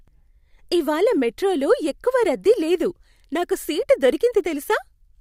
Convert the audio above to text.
ఇవాళ్ళ మెట్రోలో ఎక్కువ రద్దీ లేదు, నాకు సీటు దొరికింది తెలుసా?